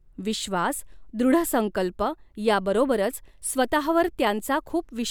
विश्वास, दृढसंकल्प, याबरोबरच स्वतःवर त्यांचा खूप